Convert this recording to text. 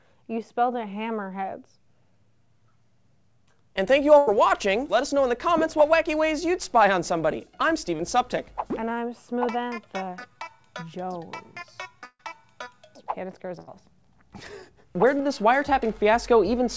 You spelled it hammerheads. And thank you all for watching. Let us know in the comments what wacky ways you'd spy on somebody. I'm Steven Suptic. And I'm Smooth Antha Jones. Candace Garzales. Where did this wiretapping fiasco even